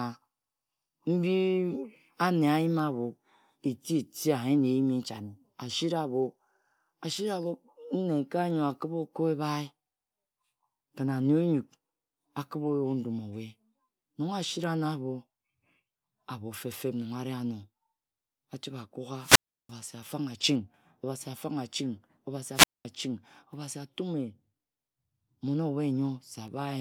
mbi anne ayima abho eti-ti ayen eyim nchane, asiri abho, asisi abho nnekae nnyo akibha ako-ebhae, kin anne onyuk akibha oyue ndum-owe Nong asira no abho, abho fe-Feb mma. ari ano achibha akuka, Obari afang-aching, Obasi afang-aching Obasi afang-aching, Obasi afang-achin obasi atume mmon owe nyo se abayen.